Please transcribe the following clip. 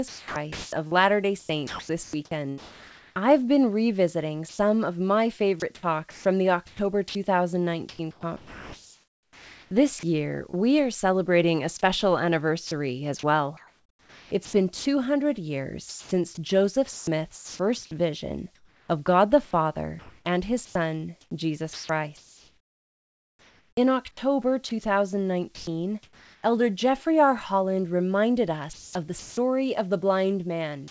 Christ of Latter day Saints this weekend, I've been revisiting some of my favorite talks from the October 2019 conference. This year, we are celebrating a special anniversary as well. It's been 200 years since Joseph Smith's first vision of God the Father and his Son, Jesus Christ. In October 2019, Elder Jeffrey R. Holland reminded us of the story of the blind man